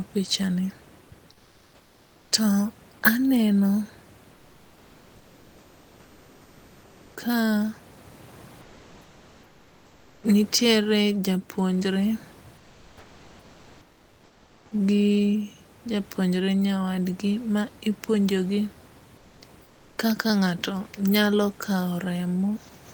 picha ni, to aneno ka nitiere japuonjre gi japuonjre nyawadgi ma ipuonjogi kaka ng'ato nyalokawo remo